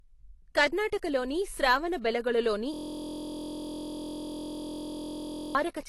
కర్ణాటకలోని శ్రావణబెళగొళలోని స్మారక